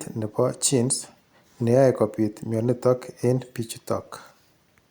nebo genes neyoe kobit mionitok eng' bichutok